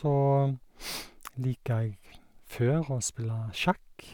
likte jeg før å spille sjakk.